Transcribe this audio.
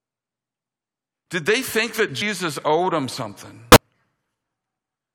Did they think that Jesus owed them something?